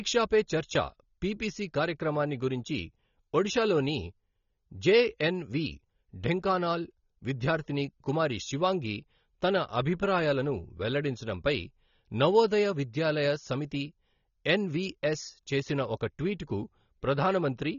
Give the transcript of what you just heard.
పరీక్షా పే చర్చా పిపిసి కార్యక్రమాన్ని గురించి ఒడిశా లోని జెఎన్ వి ఢెంకానాల్ విద్యార్థిని కుమారి శివాంగి తన అభిప్రాయాలను వెల్లడించడంపై నవోదయ విద్యాలయ సమితి ఎన్ విఎస్ చేసిన ఒక ట్వీట్ కు ప్రధాన మంత్రి